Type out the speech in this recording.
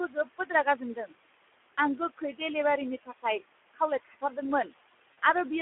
जोबोद रागा जोंदों। आं गोख्रै देलिभारिनि थाखाय खावलायखाथारदोंमोन आरो बेयो